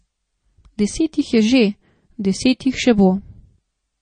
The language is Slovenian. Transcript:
Deset jih je že, deset jih še bo.